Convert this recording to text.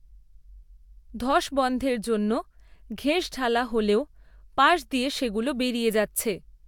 ধস বন‌ধের জন্য, ঘেঁস ঢালা হলেও, পাশ দিয়ে সেগুলো বেরিয়ে যাচ্ছে